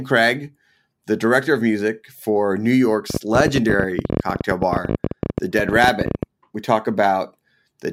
Craig, the director of music for New York's legendary cocktail bar, the Dead Rabbit. We talk about the